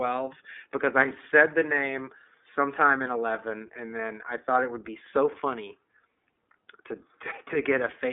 twelve because I said the name sometime in eleven, and then I thought it would be so funny. To, to, to get a fake